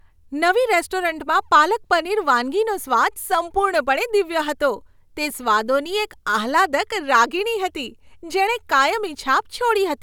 નવી રેસ્ટોરન્ટમાં પાલક પનીર વાનગીનો સ્વાદ સંપૂર્ણપણે દિવ્ય હતો, તે સ્વાદોની એક આહલાદક રાગીણી હતી, જેણે કાયમી છાપ છોડી